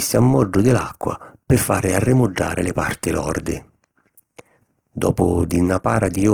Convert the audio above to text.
ammoddu di l’acqua pi fari arrimuddari li parti lordi. Dopu di na para di